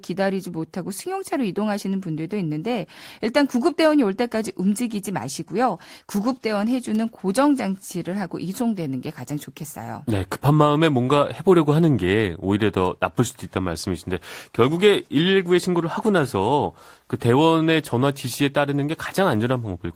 기다리지 못하고 승용차로 이동하시는 하시는 분들도 있는데 일단 구급대원이 올 때까지 움직이지 마시고요. 구급대원 해주는 고정장치를 하고 이송되는 게 가장 좋겠어요. 네, 급한 마음에 뭔가 해보려고 하는 게 오히려 더 나쁠 수도 있다는 말씀이신데 결국에 119에 신고를 하고 나서 그 대원의 전화 지시에 따르는 게 가장 안전한 방법일